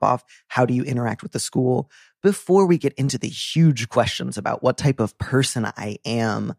off? How do you interact with the school? Before we get into the huge questions about what type of person I am,